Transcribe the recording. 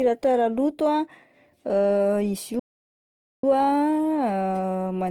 aspiratera loto ah izy io